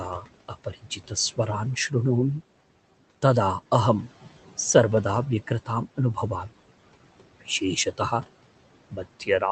अपरिचितस्वरान् शृणोमि, तदा अहं सर्वदा व्यग्रताम् अनुभवामि, विशेषतः मध्यरात्रौ।